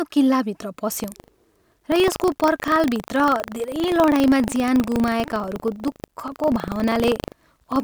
किल्लाभित्र पस्यौँ र यसको पर्खालभित्र धेरै लडाईँमा ज्यान गुमाएकाहरूको दुःखको भावनाले